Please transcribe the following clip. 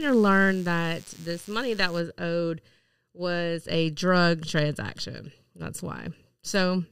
learned that this money that was owed was a drug transaction. That's why. So